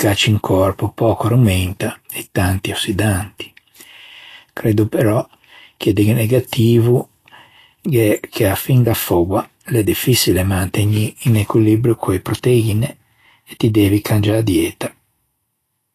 cacci in còrpo pöca rumenta e tanti ossidanti. Creddo però che de negativo che a-a fin da föa, l'é diffiçile mantegnî un equilibrio co-e proteiñe e ti devi cangiâ dieta.